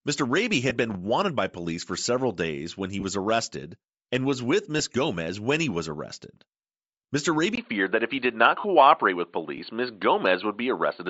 Mr. Raby had been wanted by police for several days when he was arrested and was with Miss Gomez when he was arrested. Mr. Raby feared that if he did not cooperate with police, Miss Gomez would be arrested